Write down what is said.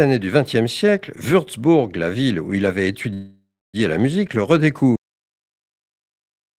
années du XXe siècle, Würzburg, la ville où il avait étudié la musique, le redécouvre.